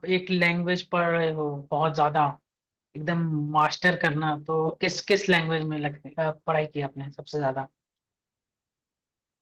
एक लैंग्वेज पढ़ रहे हो बहुत ज्यादा एकदम मास्टर करना तो किस किस लैंग्वेज में लग, अ, पढ़ाई की आपने सबसे ज्यादा